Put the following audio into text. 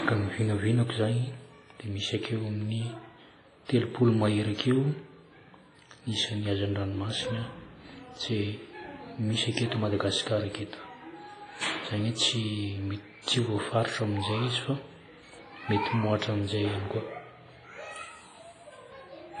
araka ny vinavinako zagny dia misy akeo amin'ny telopolo mahery akeo ny isan'ny hazan-dranomasina izay misy aketo Madagasikara aketo. Izagny hoe tsy mi- tsy voafaritra amin'izay izy fa mety moatran'izay ihany koa.